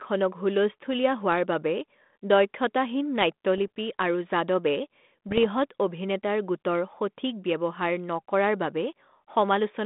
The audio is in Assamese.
ছবিখনক হুলস্থূলীয়া হোৱাৰ বাবে, দক্ষতাহীন নাট্যলিপি আৰু যাদৱে বৃহৎ অভিনেতাৰ গোটৰ সঠিক ব্যৱহাৰ নকৰাৰ বাবে সমালোচনা